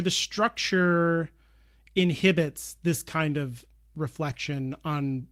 the structure inhibits this kind of reflection on